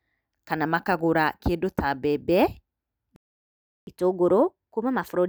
kana makagũra kĩndũ ta mbembe, itũngũrũ kuma mabũrũri-inĩ